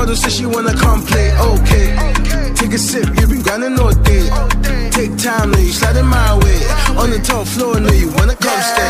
says she wanna come play, okay. Take a sip, you've been grinding all day. Take time, now you sliding my way. On the top floor, now you wanna come